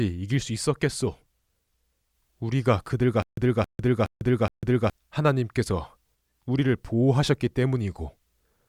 이길 수 있었겠소? 우리가 그들과 하나님께서 우리를 보호하셨기 때문이고